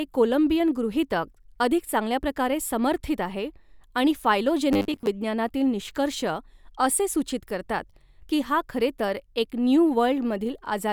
Colombian गृहीतक अधिक चांगल्या प्रकारे समर्थित आहे आणि फायलोजेनेटिक विज्ञानातील निष्कर्ष असे सूचित करतात की हा खरेतर एक न्यू वर्ल्डमधील आजार